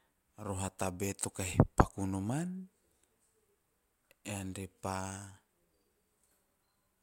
ama tabae to kahi paku noman ean ean pa